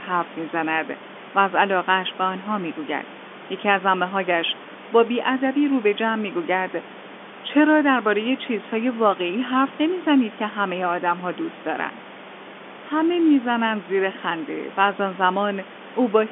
حرف میزند و از علاقش به آنها میگوید. یکی از امه هایش با بیادبی رو به جمع میگوید چرا درباره چیزهای واقعی حرف نمیزنید که همه آدم ها دوست دارن؟ همه میزنند زیر خنده و از آن زمان او با